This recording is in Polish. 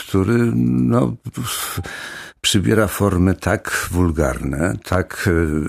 który no, przybiera formy tak wulgarne, tak y,